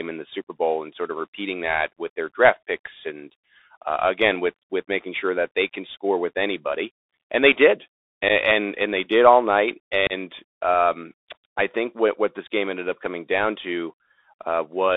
in the Super Bowl and sort of repeating that with their draft picks and uh, again with with making sure that they can score with anybody, and they did, and and, and they did all night. And um, I think what what this game ended up coming down to uh,